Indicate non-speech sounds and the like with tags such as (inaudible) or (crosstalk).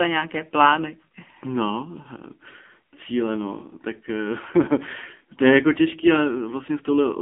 nějaké plány? No, cíle, no, tak eh, (laughs) to je jako těžký a vlastně s touhle